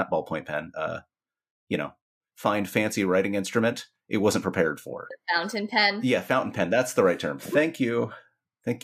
not ballpoint pen, uh, you know, fine fancy writing instrument it wasn't prepared for. Fountain pen. Yeah, fountain pen. That's the right term. Thank you. Thank